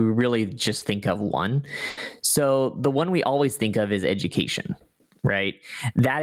really just think of one. So the one we always think of is education, right? That